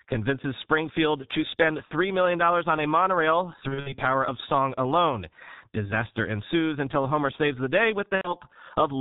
convinces Springfield to spend $3 million on a monorail through the power of song alone. Disaster ensues until Homer saves the day with the help of